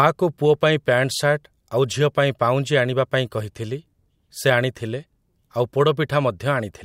ମା'କୁ ପୁଅ ପାଇଁ ପ୍ୟାଣ୍ଟ ସାର୍ଟ, ଆଉ ଝିଅ ପାଇଁ ପାଉଁଜି ଆଣିବା ପାଇଁ କହିଥିଲି । ସେ ଆଣିଥିଲେ, ଆଉ ପୋଡ଼ ପିଠା ମଧ୍ୟ ଆଣିଥିଲେ